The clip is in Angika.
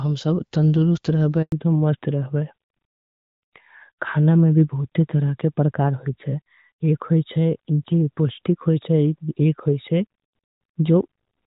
त तंदुरुस्त रहबे खाना में। भी बहुते परकार होई छे एक पौष्टिक होई छे आऊर। एक